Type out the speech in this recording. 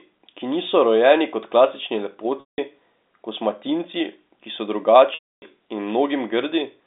ki niso rojeni kot klasični lepotci, kosmatinci, ki so drugačni in mnogim grdi?